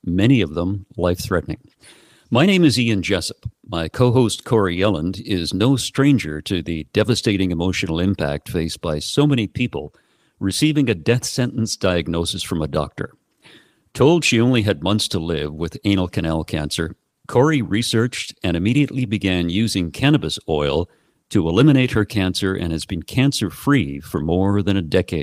many of them life threatening. My name is Ian Jessop. My co host Corrie Yelland is no stranger to the devastating emotional impact faced by so many people receiving a death sentence diagnosis from a doctor. Told she only had months to live with anal canal cancer, Corrie researched and immediately began using cannabis oil to eliminate her cancer and has been cancer free for more than a decade.